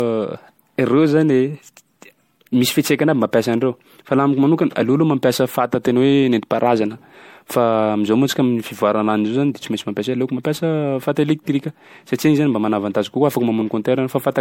aloha reo zany misy fiantsaikany aby mampiasa an'ireo fa laha amiko manokana aleo aloha mampiasa fata tena hoe nentim-paharazana. Fa am'zao moa tsika am'fivoaran'andro zao zany de tsy maintsy mampiasa aleoko mampiasa fata elektrika satsia iny zany mba mana avantage kokoa afaka mamono compteur fa fata